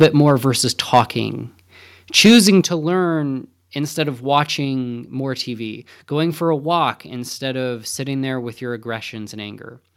bit more versus talking, choosing to learn instead of watching more TV, going for a walk instead of sitting there with your aggressions and anger.